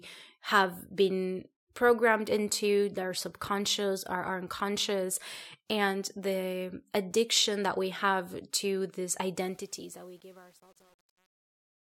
have been programmed into their subconscious or our unconscious and the addiction that we have to these identities that we give ourselves all the time